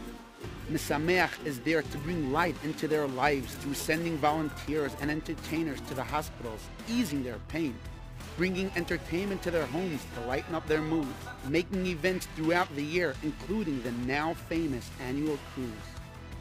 Misameach is there to bring light into their lives through sending volunteers and entertainers to the hospitals, easing their pain, bringing entertainment to their homes to lighten up their moods, making events throughout the year, including the now famous annual cruise.